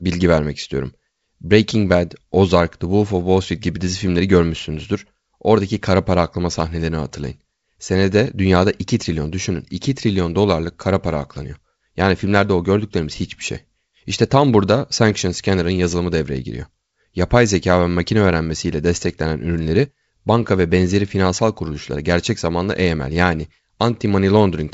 bilgi vermek istiyorum. Breaking Bad, Ozark, The Wolf of Wall Street gibi dizi filmleri görmüşsünüzdür. Oradaki kara para aklama sahnelerini hatırlayın. Senede dünyada 2 trilyon düşünün 2 trilyon dolarlık kara para aklanıyor. Yani filmlerde o gördüklerimiz hiçbir şey. İşte tam burada Sanction Scanner'ın yazılımı devreye giriyor. Yapay zeka ve makine öğrenmesiyle desteklenen ürünleri banka ve benzeri finansal kuruluşlara gerçek zamanlı EML yani anti-money laundering